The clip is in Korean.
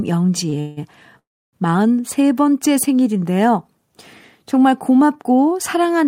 김영지의 43번째 생일인데요. 정말 고맙고 사랑한다는